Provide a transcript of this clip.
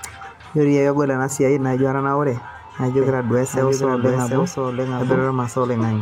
Kitodua seuseu elotu tenebo peyie itasheyia enkikesha oo baa eimu enkibooroto o masaa oloingange.